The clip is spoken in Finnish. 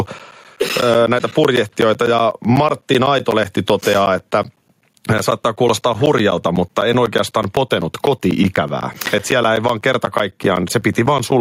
ö, näitä purjehtijoita ja Martin Aitolehti toteaa, että hän saattaa kuulostaa hurjalta, mutta en oikeastaan potenut ikävää. Et siellä ei vaan kerta kaikkiaan, se piti vaan